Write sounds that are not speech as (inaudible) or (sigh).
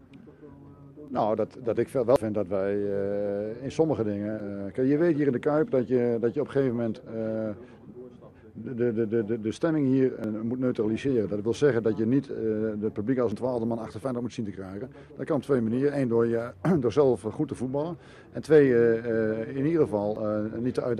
Nou, dat, dat ik wel vind dat wij in sommige dingen. kijk, je weet hier in de Kuip dat je, dat je op een gegeven moment de, de, de, de stemming hier eh, moet neutraliseren. Dat wil zeggen dat je niet het eh, publiek als een twaalfde man achter Feyenoord moet zien te krijgen. Dat kan op twee manieren. Eén, door, je, (clears throat) door zelf goed te voetballen. En twee, eh, in ieder geval niet te